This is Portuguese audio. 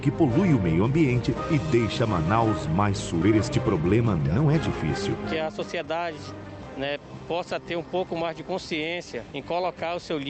que polui o meio ambiente e deixa Manaus mais suja. este problema não é difícil. Que a sociedade né, possa ter um pouco mais de consciência em colocar o seu